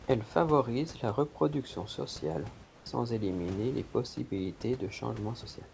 Elle favorise la reproduction sociale sans éliminer les possibilités de changement social.